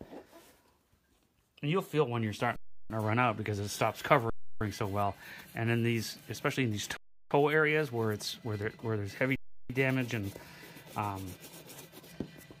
and you'll feel when you're starting to run out because it stops covering so well. And in these, especially in these toe areas where it's where there where there's heavy damage and um,